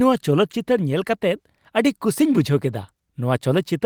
ᱱᱚᱶᱟ ᱪᱚᱞᱚᱛ ᱪᱤᱛᱟᱹᱨ ᱧᱮᱞ ᱠᱟᱛᱮᱫ ᱟᱹᱰᱤ ᱠᱩᱥᱤᱧ ᱵᱩᱡᱷ ᱠᱮᱫᱟ ᱾ ᱱᱚᱶᱟ ᱪᱚᱞᱚᱛ ᱪᱤᱛᱟᱹᱨ